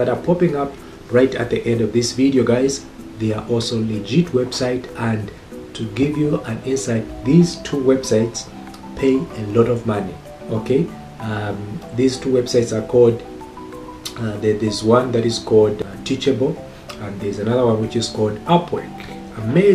that are popping up right at the end of this video guys they are also legit website and to give you an insight, these two websites pay a lot of money. Okay, um, these two websites are called. Uh, there's one that is called uh, Teachable, and there's another one which is called Upwork. Amazing